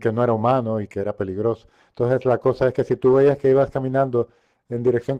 que no era humano y que era peligroso. Entonces la cosa es que si tú veías que ibas caminando en dirección